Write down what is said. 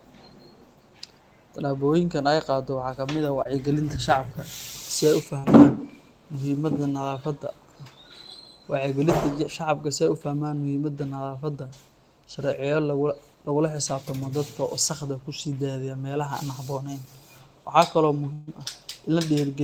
Tallaabooyinka ay qaaddo waxaa ka mid ah wacyigelinta shacabka si ay u fahmaan muhiimadda nadaafadda, abaabulidda ololeyaal nadaafadeed oo joogto ah, iyo dejinta sharciyo lagula xisaabtamo dadka wasakhda ku sii daaya meelaha aan habboonayn. Waxaa kaloo muhiim ah in la dhiirrigeliyo